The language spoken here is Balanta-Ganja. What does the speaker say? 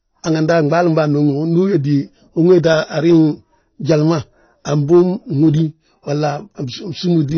hanganti a ɓaalim bâan wommu, unwéeti ariŋ, jali ma, a mbum hódi walla a bsúmbuuti